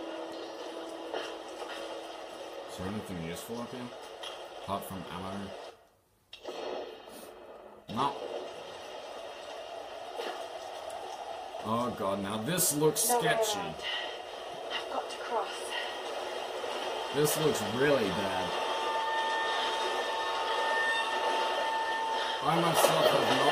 Is there anything useful up here? apart from ammo. No. Oh god, now this looks no sketchy. I've got to cross. This looks really bad. I myself have not